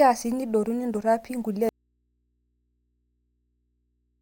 sii nidotu ninturraa pii nkulie